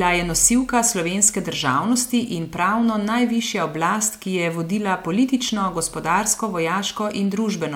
je nosilka slovenske državnosti in pravno najvišja oblast, ki je vodila politično, gospodarsko, vojaško in družbeno